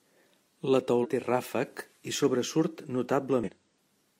La té ràfec i sobresurt notablement.